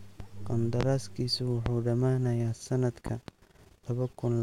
Qandaraaskiisu wuxuu dhamaanayaa sanadka laba kuun